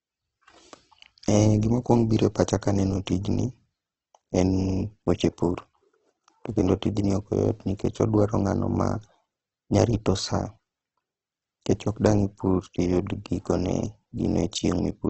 Gima kuong bire pacha kaneno tijni en weche pur, to kendo tijni okoyot nikech odwaro ng'ano ma nya rito sa. Kech ok dang' ipur tiyud gikone gino e chieng' mipure